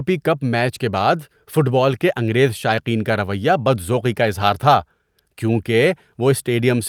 cup match کے بعد football کے انگریز شائقین کا رویہ بدذوقی کا اظہار تھا کیونکہ وہ اسٹیڈیم